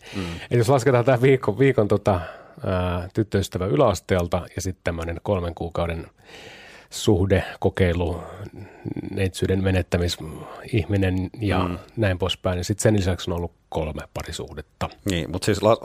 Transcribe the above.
Mm. Eli jos lasketaan tämä viikon, viikon tota, ää, tyttöystävä yläasteelta ja sitten tämmöinen kolmen kuukauden suhde, kokeilu, neitsyyden menettämisihminen ja mm. näin poispäin. niin sitten sen lisäksi on ollut kolme parisuhdetta. Niin, mutta siis la-